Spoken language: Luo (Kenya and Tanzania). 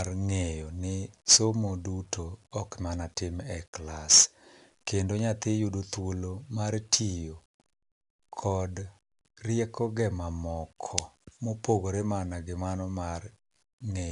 ngéyo ni somo duto ok mana tim e klas. Kendo nyathi yudo thuolo mar tiyo kod rieko ge mamoko, ma opogore mana gi mano mar ngéyo